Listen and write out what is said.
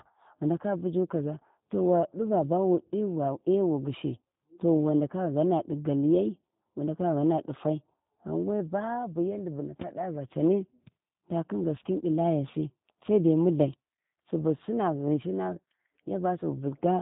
ya buju kaʒa wa diva ee wu ghishi, to wu ndaka ghana di galigai wu ndaka ghana di fai ghawa baabu ndaka diva cani takhu gaskini di layasi, Saidai mulhai Suba Suna Ghnshina yaba subu buja